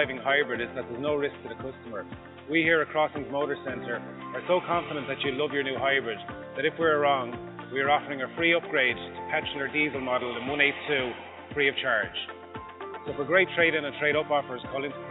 driving hybrid is that there's no risk to the customer. We here at Crossings Motor Centre are so confident that you love your new hybrid that if we're wrong, we are offering a free upgrade to petrol or diesel model in 182 free of charge. So for great trade-in and trade-up offers, call into